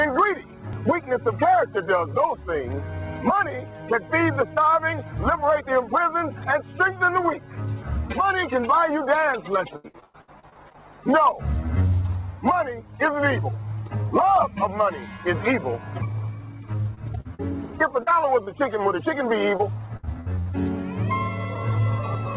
greedy. Weakness of character does those things. Money can feed the starving, liberate the imprisoned, and strengthen the weak. Money can buy you dance lessons. No, money isn't evil. Love of money is evil. If a dollar was a chicken, would a chicken be evil?